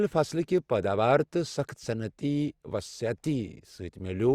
فصلٕکہ پٲداوارٕ تہٕ سخٕت صنعتی وصعت سۭتۍ تہِ میلیٛوو